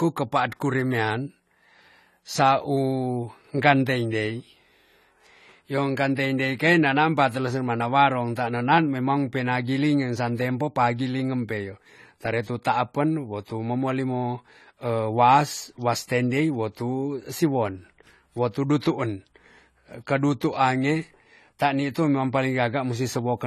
kepaat kurimean sa u kan teindei yon kan teindei ken nanampa telese mana warong ta nenan memang pena gilingin san tempo pa gilingan empeyo. tare tu taapen wotu memuali mo e was- was teindei wo tu siwon. wo tu dutu en ke dutuange tan ni tu mang paling gaga musi siwoken